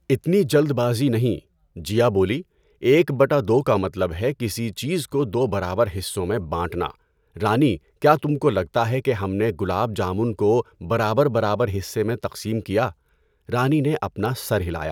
اتنی جلد بازی نہیں، جیا بولی، ایک بٹا دو کا مطلب ہے کسی چیز کو دو برابر حصوں میں بانٹنا، رانی کیا تم کو لگتا ہے کہ ہم نے گلاب جامن کو برابر برابر حصے میں تقسیم کیا؟ رانی نے اپنا سر ہلایا۔